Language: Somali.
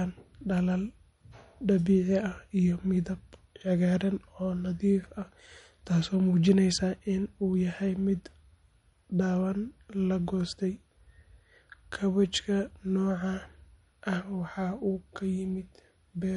dhalaal dabiici ah iyo midab cagaaran oo nadiif ah taasoo muujinaysa in uu yahay mid dhawaan la goostay. Kaabashka noocan ah waxa uu ka yimid beer